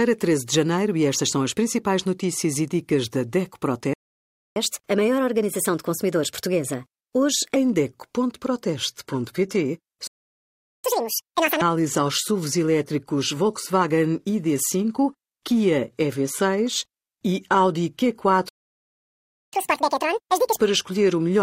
13 de janeiro, e estas são as principais notícias e dicas da DECO Proteste, a maior organização de consumidores portuguesa. Hoje, em DECO.proteste.pt, sugerimos a nossa análise aos SUVs elétricos Volkswagen ID5, Kia EV6 e Audi Q4 Sportback e-tron, as dicas para escolher o melhor